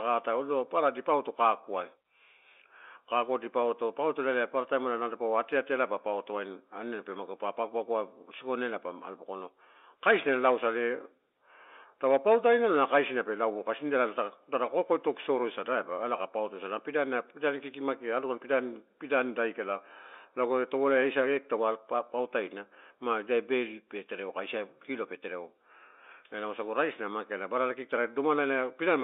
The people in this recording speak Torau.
katae odorola papara dipauto kakuai, kakua dipauto, pautola paparataim nalo dipaua ateatealai pa auto wain aninala pe magea, pa pagopago isikonela pa alobokoina. Kaisina luusai are taupe pautainala kaisina pe lauo, kasi nida tada kokoi toki soroisada aiba ela ka pauto sada. Na pidani kikimagea alogani pidanida aikala lago eh torola eh taupe pautaaina, ma ida bale pe tereo aka eisa eh kilo pe tereo, ela wasagu raisi na mageala. Barala kiki tara domalai pidani